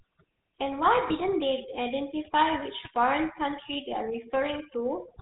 and why didn't they identify which foreign country they're referring to